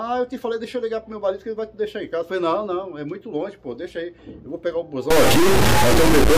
Ah, eu te falei, deixa eu ligar pro meu marido que ele vai te deixar em casa. Eu falei, não, não, é muito longe, pô, deixa aí. Eu vou pegar o busão aqui, até o metrô,